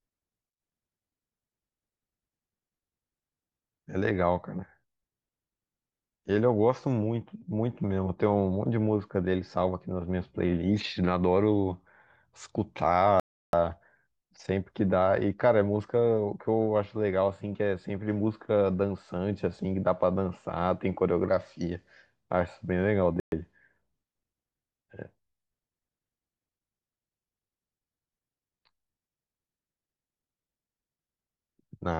É legal, cara. Ele eu gosto muito, muito mesmo. Eu tenho um monte de música dele salva aqui nas minhas playlists. Eu adoro escutar sempre que dá. E, cara, é música o que eu acho legal, assim, que é sempre música dançante, assim, que dá pra dançar, tem coreografia. Acho isso bem legal dele.